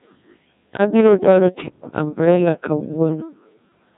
Abiro dwaro ting'o umbrela kawuono